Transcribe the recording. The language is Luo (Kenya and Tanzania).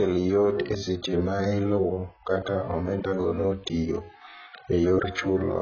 yot e seche ma iluwo kaka omenda go notiyo e yor chulo